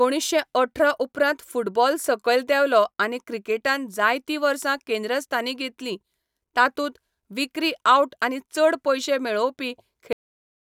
एकुणीशें अठरा उपरांत फुटबॉल सकयल देंवलो आनी क्रिकेटान जायतीं वर्सां केंद्रस्थानी घेतली, तातूंत विक्री आउट आनी चड पयशे मेळोवपी खेळ